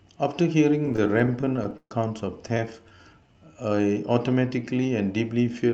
after hearing the rampant accounts of theft I Automatically and deeply feared